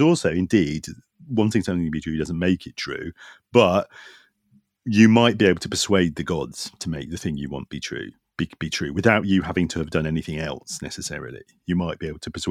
also indeed wanting something to be true doesn't make it true, but you might be able to persuade the gods to make the thing you want be true. Be, be, true without you having to have done anything else necessarily. You might be able to persuade